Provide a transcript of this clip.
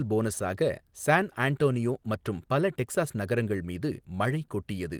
போனஸாக, San Antonio மற்றும் பல Texas நகரங்கள் மீது மழை கொட்டியது.